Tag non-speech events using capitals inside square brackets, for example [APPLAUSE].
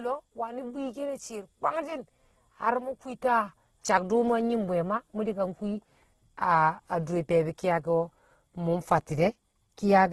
lo̱o̱ waani̱ bwiikele shi̱i̱r kwangshi̱n [UNINTELLIGIBLE] mṵ kwilta sakdi mṵ nyi̱mbṵ e̱ [UNINTELLIGIBLE] a chire be̱e̱bi̱ ki̱yake̱ o̱ mṵ nfati̱ de̱ ki̱yake̱